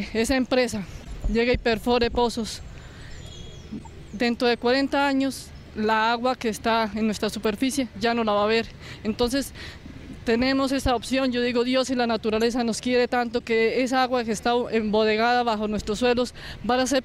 esa empresa llegue y perfore pozos, dentro de 40 años la agua que está en nuestra superficie ya no la va a ver. Entonces tenemos esa opción. Yo digo, Dios y la naturaleza nos quiere tanto que esa agua que está embodegada bajo nuestros suelos va a ser